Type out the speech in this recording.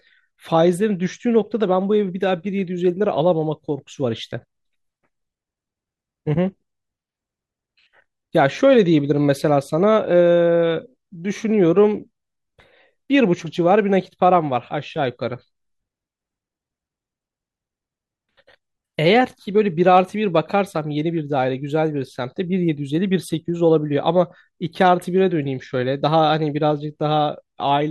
faizlerin düştüğü noktada ben bu evi bir daha 1.750 lira alamama korkusu var işte. Hı hı. Ya şöyle diyebilirim mesela sana ee, düşünüyorum bir buçuk civarı bir nakit param var aşağı yukarı. Eğer ki böyle bir artı bir bakarsam yeni bir daire güzel bir semtte 1750 1800 olabiliyor ama 2 artı bir'e döneyim şöyle daha hani birazcık daha aile